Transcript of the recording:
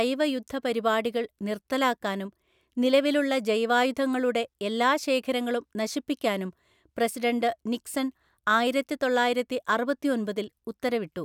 ജൈവയുദ്ധപരിപാടികള്‍ നിര്‍ത്തലാക്കാനും നിലവിലുള്ള ജൈവായുധങ്ങളുടെ എല്ലാ ശേഖരങ്ങളും നശിപ്പിക്കാനും പ്രസിഡൻ്റ് നിക്‌സൺ ആയിരത്തിതൊള്ളായിരത്തിഅറുപത്തിയൊമ്പതില്‍ ഉത്തരവിട്ടു.